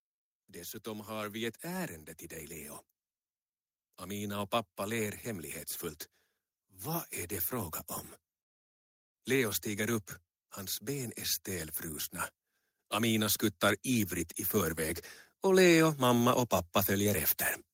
Dessutom har vi ett ärende till dig, Leo. Amina och pappa ler hemlighetsfullt. Vad är det fråga om? Leo stiger upp Hans ben är stelfrusna. Amina skuttar ivrigt i förväg och Leo, mamma och pappa följer efter.